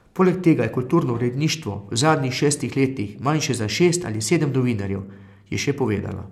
Poleg tega je kulturno uredništvo v zadnjih šestih letih manjše za šest ali sedem novinarjev, je še povedala.